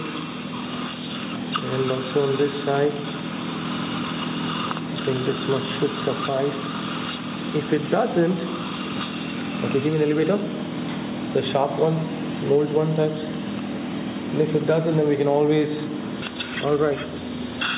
and also on this side I think this much should suffice if it doesn't okay give me the elevator the sharp one mold one type. and if it doesn't then we can always alright